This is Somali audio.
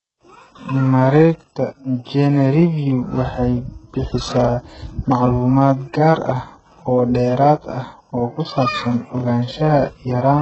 Mareegta GeneReview waxay bixisaa macluumaad gaar ah oo dheeraad ah oo ku saabsan ogaanshaha yaraanta